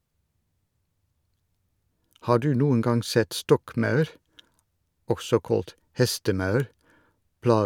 Har du noen gang sett stokkmaur, også kalt hestemaur,